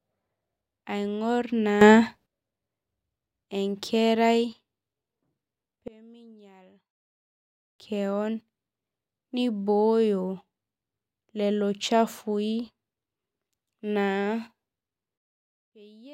aing'or naa enkerai pemeinyal keon. Niboyo lelo chafu i peyie